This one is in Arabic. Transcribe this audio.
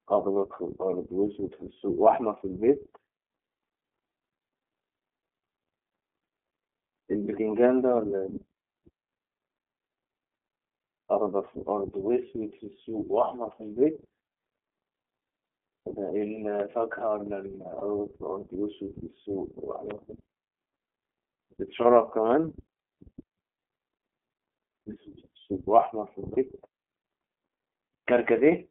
أخضر في الأرض وأسود في السوق وأحمر في البيت البتنجان ده ولا إيه؟ أخضر في الأرض وأسود في السوق وأحمر في البيت ده إيه الفاكهة ولا الأرض في الأرض وأسود في السوق وأحمر في البيت؟ بتشرب كمان اسود أسود واحمر في البيت كركديه